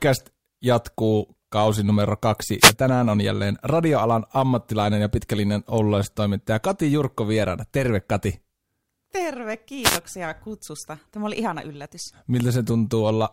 jatkuu kausi numero kaksi ja tänään on jälleen radioalan ammattilainen ja pitkälinen oululaistoimittaja Kati Jurkko vieraana. Terve Kati. Terve, kiitoksia kutsusta. Tämä oli ihana yllätys. Miltä se tuntuu olla